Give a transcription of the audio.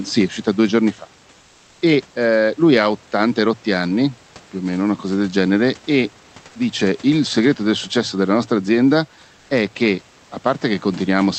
sì, è uscita due giorni fa. E eh, lui ha 80 erotti anni, più o meno una cosa del genere, e dice il segreto del successo della nostra azienda è che a parte che continuiamo